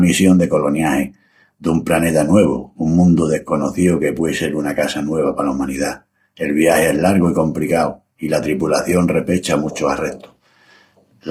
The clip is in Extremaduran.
missión de coloniagi dun praneta nuevu, un mundu desconocíu que puei sel una casa nueva pala umanidá. El viagi es largu i compricau, i la tripulación repecha muchus arrestus.